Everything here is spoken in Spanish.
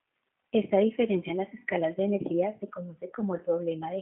Esta diferencia en las escalas de energía se conoce como el problema de